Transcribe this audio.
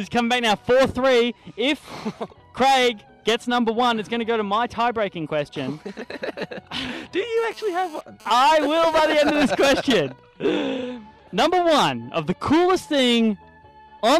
He's coming back now. 4 3. If Craig gets number one, it's going to go to my tie breaking question. Do you actually have one? I will by the end of this question. number one of the coolest thing on